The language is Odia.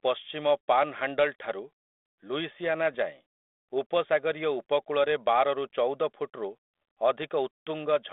ପଶ୍ଚିମ ପାନ୍‌ହାଣ୍ଡଲ୍ ଠାରୁ ଲୁଇସିଆନା ଯାଏଁ ଉପସାଗରୀୟ ଉପକୂଳରେ ବାର ରୁ ଚଉଦ ଫୁଟରୁ ଅଧିକ ଉତ୍ତୁଙ୍ଗ